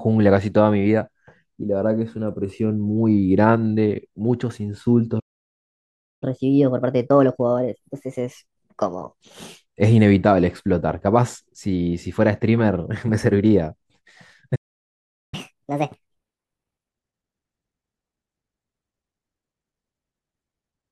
jungla casi toda mi vida. Y la verdad que es una presión muy grande, muchos insultos recibidos por parte de todos los jugadores. Entonces es como, es inevitable explotar. Capaz si, si fuera streamer me serviría, no sé.